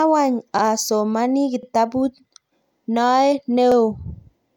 mawany asomani kitabut noe neoo